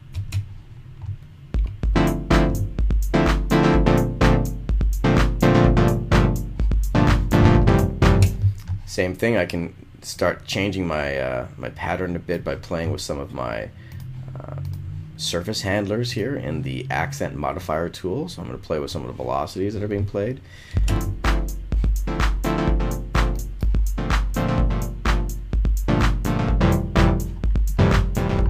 same thing. I can start changing my uh, my pattern a bit by playing with some of my uh, surface handlers here in the accent modifier tool. So I'm going to play with some of the velocities that are being played.